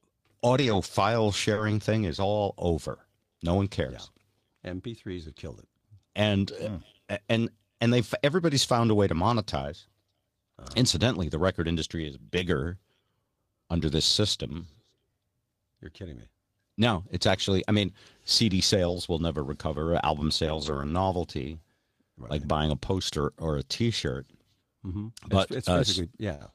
audio file sharing thing is all over. No one cares. Yeah. MP3s have killed it, and mm. and and they have everybody's found a way to monetize. Uh-huh. Incidentally, the record industry is bigger under this system. You're kidding me. No, it's actually, I mean, CD sales will never recover. Album sales are a novelty, right. like buying a poster or a t shirt. Mm-hmm. But it's, it's uh, basically, yeah.